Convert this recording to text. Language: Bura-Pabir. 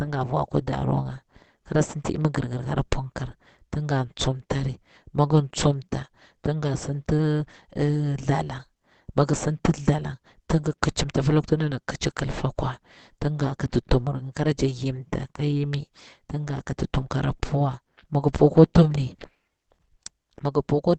tinga vuwa akwa daronga kara sinti imi gir gir kara punkir tin ga tsumtari, mi gi tsumta tin ga sinti thlalang, mi gi sinti thlalang tigi kicimta apa lokti ndana kici kilfa kwa tin ga kiti tuwumur nga kara jar yimta ka yimi tin ga kiti tuwum kara puwa, mi gi pow kwa tuwumirni migi pow kwa